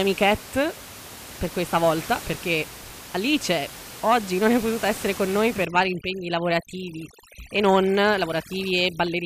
amichette per questa volta, perché Alice oggi non è potuta essere con noi per vari impegni lavorativi e non lavorativi e ballerina